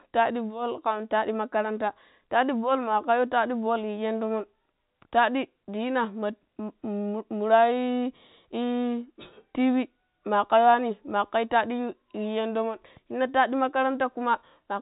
taɗi kan taɗi makaranta, tadi makaryu taɗi yijeno tomon. Taɗi, diiyinah ma mur murayi "iii iii, tivi maka yuwani makah yu tadiju yigenu tomon shin nah taɗi makaranta kuma makah